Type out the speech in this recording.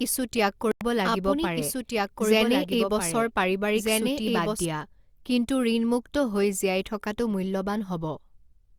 আপুনি কিছু ত্যাগ কৰিব লাগিব পাৰে, যেনে এই বছৰ পাৰিবাৰিক ছুটী বাদ দিয়া, কিন্তু ঋণমুক্ত হৈ জীয়াই থকাটো মূল্যৱান হ'ব।